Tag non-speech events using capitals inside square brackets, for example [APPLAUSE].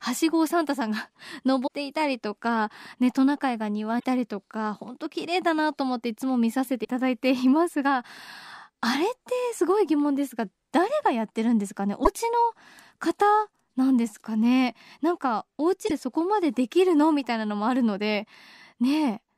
はしごをサンタさんが [LAUGHS] 登ていたりとかねトナカイが庭たりとかほんと綺麗だなと思っていつも見させてただいていますがあれってすごい疑問ですが誰がやってるんですかねお家の方なんですかねなんかお家でそこまでできるのみたいなのもあるのでね